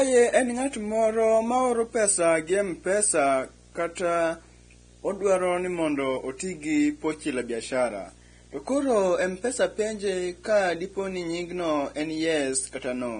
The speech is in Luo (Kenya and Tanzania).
kae en ngat moro maoro pesa gi Mpesa kata odwaroni mondo otii gi Pochi la Biashara to koro Mpesa penje ka diponi nyingno en yes kata no